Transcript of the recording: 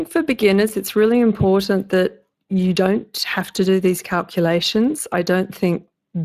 for beginners, it's really important that you don't have to do these calculations. I don't think